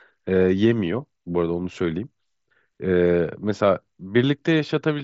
Ee, yemiyor. Bu arada onu söyleyeyim. Ee, mesela birlikte yaşatabileceğin